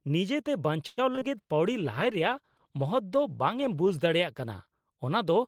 ᱱᱤᱡᱮᱛᱮ ᱵᱟᱹᱧᱪᱟᱣ ᱞᱟᱹᱜᱤᱫ ᱯᱟᱣᱲᱤ ᱞᱟᱦᱟᱭ ᱨᱮᱭᱟᱜ ᱢᱚᱦᱚᱛ ᱫᱚ ᱵᱟᱝ ᱮᱢ ᱵᱩᱡ ᱫᱟᱲᱮᱭᱟᱜ ᱠᱟᱱᱟ ᱚᱱᱟ ᱫᱚ